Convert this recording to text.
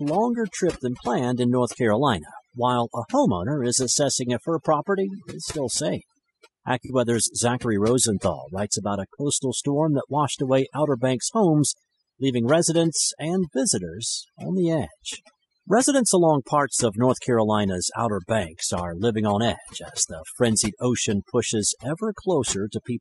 longer trip than planned in North Carolina, while a homeowner is assessing if her property is still safe. AccuWeather's Zachary Rosenthal writes about a coastal storm that washed away Outer Banks homes, leaving residents and visitors on the edge. Residents along parts of North Carolina's Outer Banks are living on edge as the frenzied ocean pushes ever closer to people's